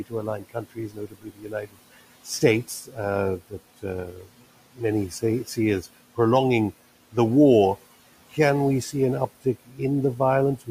NATO aligned countries, notably the United States, uh, that uh, many say, see as prolonging the war, can we see an uptick in the violence?